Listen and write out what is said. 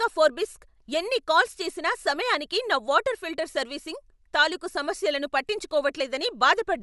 ఫోర్బ్స్కి ఎన్ని కాల్స్ చేసినా సమయానికి నా వాటర్ ఫిల్టర్ సర్వీసింగ్ తాలూకు సమస్యలను పట్టించుకోవట్లేదని బాధపడ్డాను.